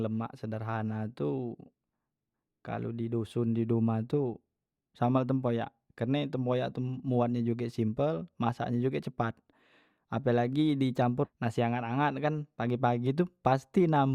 lemak sederhana tu, kalo di dusun di duma tu sambel tempoyak, karne tempoyak tu mbuatnye juge simpel, masaknye juge cepat. Ape lagi dicampur masih angat- angat kan, pagi- pagi tu pasti namboh